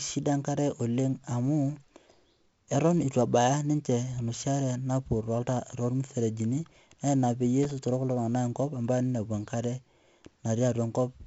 shida enkare oleng amu eton etu ebaya ninche enoshi are napwo toormuferejini naa ina pee etuturo kulo tung'anak enkop ompaka ninepu enkare natii atwa enkop